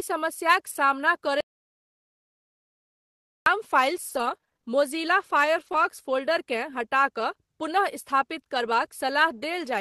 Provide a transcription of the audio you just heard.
समस्याक सामना करयवला 'प्रोग्राम फाइल्स' सँ मोज़िला फ़ायरफ़ॉक्स फ़ोल्डरकेँ हटा कऽ पुनः स्थापित करबाक सलाह देल